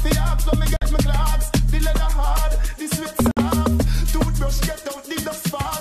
the abs when me get my clowns. The leather hard, the sweat soft. Toothbrush get out the dust fast.